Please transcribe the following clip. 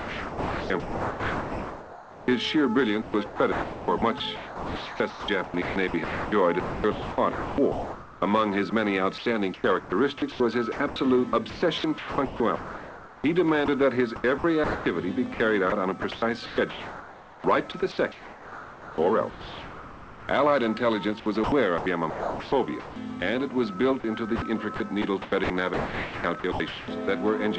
devotion to his Emperor Hirohito. His sheer brilliance was credited for much of the success the Japanese Navy had enjoyed in the early part of the war. Among his many outstanding characteristics was his absolute obsession for punctuality he demanded that his every activity be carried out on a precise schedule, right to the second, or else. Allied intelligence was aware of Yamamoto's phobia, and it was built into the intricate needle-threading navigational calculations that were